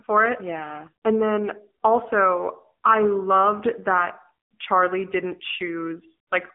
for it yeah and then also i loved that Charlie didn't choose like